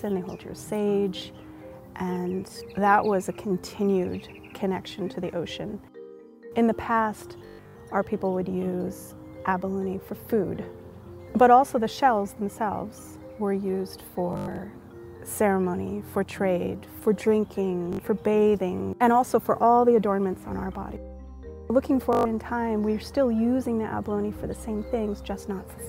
they hold your sage, and that was a continued connection to the ocean. In the past, our people would use abalone for food, but also the shells themselves were used for ceremony, for trade, for drinking, for bathing, and also for all the adornments on our body. Looking forward in time, we're still using the abalone for the same things, just not for